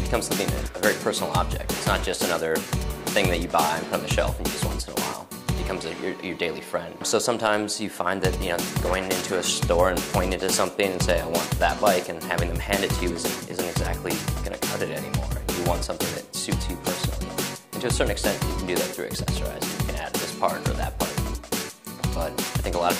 becomes something, a very personal object. It's not just another thing that you buy and put on the shelf and use once in a while. It becomes a, your, your daily friend. So sometimes you find that, you know, going into a store and pointing to something and say, I want that bike, and having them hand it to you isn't, isn't exactly gonna cut it anymore. You want something that suits you personally. And to a certain extent, you can do that through accessorizing. You can add this part or that part. But I think a lot of